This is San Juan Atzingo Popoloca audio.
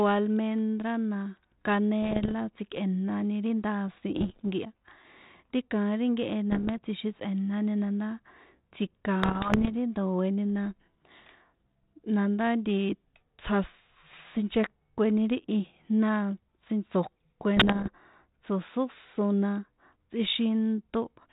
almendra na canela tsikꞌe̱nani ri ndasin ijnko na ri kaín ri nkehe na mé tsjixin tsꞌe̱nani na ndá tsji̱kao̱ni ri ndoe̱ni na ndá nti tsjassss sinchekueni ri ijnaa tso̱kuena tso̱sósona tsꞌixinto